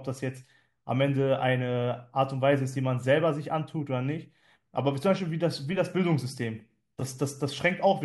das jetzt am Ende eine Art und Weise ist, die man selber sich antut oder nicht. Aber zum Beispiel wie das, wie das Bildungssystem, das, das, das schränkt auch